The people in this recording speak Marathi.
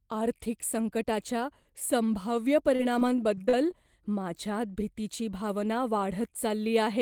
आर्थिक संकटाच्या संभाव्य परिणामांबद्दल माझ्यात भीतीची भावना वाढत चालली आहे.